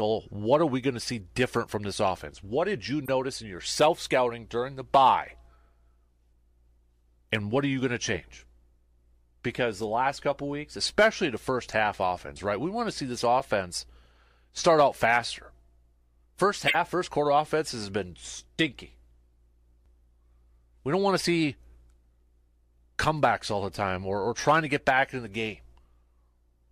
What are we going to see different from this offense? What did you notice in your self scouting during the bye? And what are you going to change? Because the last couple weeks, especially the first half offense, right? We want to see this offense start out faster. First half, first quarter offense has been stinky. We don't want to see comebacks all the time or, or trying to get back in the game.